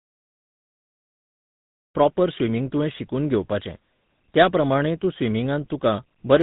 नाजाल्यार कोचाकडेन वचून प्रॉपर स्विमिंग तुवें शिकून घेवपाचें. त्याप्रमाणें तूं स्विमिंगांत तुका, बरें